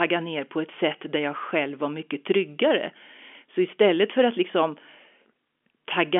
taggat ner på ett sätt där jag själv var mycket tryggare. Så istället för att liksom tagga